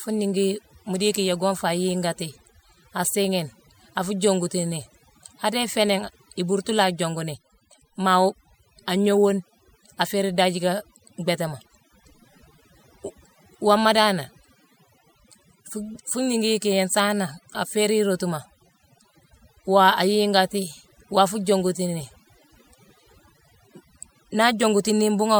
fuu niighi mu diiki yéé gonfa ayiigati, asiighine, afu jongutini. Adéé féé niingh ibuurtu la jonguni. Maa-wo-agnoowwune, aféérine daajiiké bhéétéma. Wooma danane, fu- fu niigi yicki yéé nsaana aféérine irootuma, woo ayiigati, afu jongutini. Naa ajongutini, mbuughune awoo